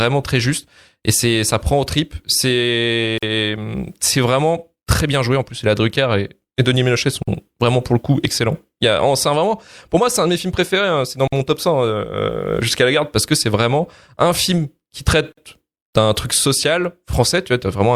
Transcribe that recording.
vraiment très juste. Et c'est, ça prend aux tripes. C'est, c'est vraiment très bien joué. En plus, et la Drucker et, Denis Ménochet sont vraiment pour le coup excellents. Il y a, c'est vraiment, pour moi, c'est un de mes films préférés. Hein. c'est dans mon top 100 jusqu'à la garde parce que c'est vraiment un film qui traite d'un truc social français. Tu vois, as vraiment